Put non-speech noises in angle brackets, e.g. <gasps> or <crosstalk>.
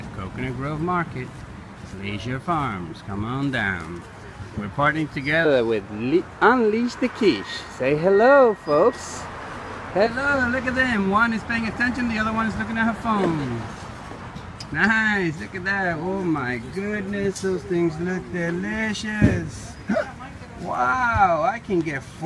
at Coconut Grove Market. Leisure Farms, come on down. We're partnering together uh, with Le Unleash the Quiche. Say hello, folks. Hello, look at them. One is paying attention, the other one is looking at her phone. Nice, look at that. Oh my goodness, those things look delicious. <gasps> wow, I can get four